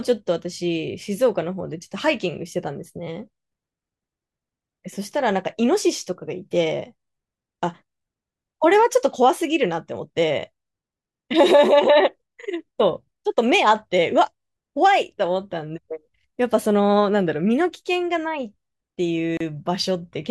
日ちょっと私、静岡の方でちょっとハイキングしてたんですね。そしたらなんかイノシシとかがいて、あ、これはちょっと怖すぎるなって思って、そう、ちょっと目あって、うわ、怖いと思ったんで、やっぱその、なんだろう、身の危険がないっていう場所って